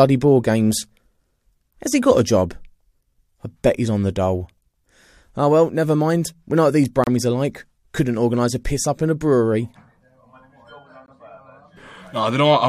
bloody board games. Has he got a job? I bet he's on the dole. Oh well, never mind. we know what these brummies are like. Couldn't organise a piss up in a brewery. No, I don't know what, I'm